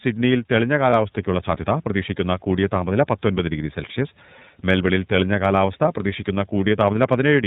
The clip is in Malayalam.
സിഡ്നിയിൽ തെളിഞ്ഞ കാലാവസ്ഥയ്ക്കുള്ള സാധ്യത പ്രതീക്ഷിക്കുന്ന കൂടിയ താപനില പത്തൊൻപത് ഡിഗ്രി സെൽഷ്യസ് മെൽബണിൽ തെളിഞ്ഞ കാലാവസ്ഥ പ്രതീക്ഷിക്കുന്ന കൂടിയ താപനില പതിനേഴ്